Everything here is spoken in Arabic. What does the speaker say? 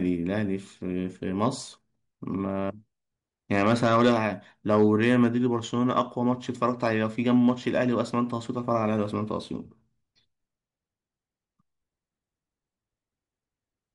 الاهلي في في مصر ما يعني مثلا اقول لك حاجة، لو ريال مدريد وبرشلونه اقوى ماتش اتفرجت عليه في جنب ماتش الاهلي واسمنت اسيوط اتفرج على الاهلي واسمنت اسيوط